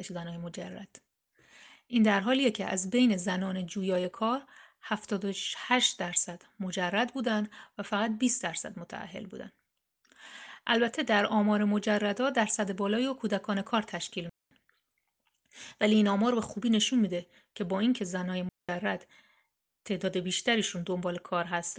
زنای مجرد. این در حالیه که از بین زنان جویای کار 78 درصد مجرد بودند و فقط 20 درصد متعهل بودند. البته در آمار مجردها درصد بالایی و کودکان کار تشکیل ولی این آمار به خوبی نشون میده که با اینکه زنای مجرد تعداد بیشتریشون دنبال کار هستن